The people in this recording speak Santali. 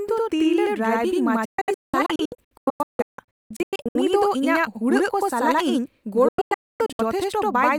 ᱤᱧᱫᱚ ᱛᱤᱨᱞᱟᱹ ᱰᱨᱟᱭᱵᱷᱤᱝ ᱢᱟᱪᱮᱛᱟᱱᱤ ᱥᱟᱞᱟᱜ ᱤᱧ ᱠᱨᱚᱥ ᱮᱫᱟ ᱡᱮ ᱩᱱᱤ ᱫᱚ ᱤᱧᱟᱹᱜ ᱦᱩᱲᱟᱹᱜ ᱠᱚ ᱥᱟᱞᱟᱜ ᱤᱧ ᱜᱚᱲᱚ ᱞᱟᱹᱜᱤᱫ ᱫᱚ ᱡᱚᱛᱷᱮᱥᱴᱚ ᱵᱟᱭ